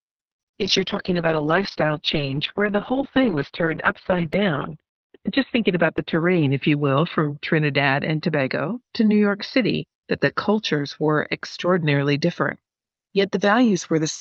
is you're talking about a lifestyle change where the whole thing was turned upside down. Just thinking about the terrain, if you will, from Trinidad and Tobago to New York City, that the cultures were extraordinarily different. Yet the values were the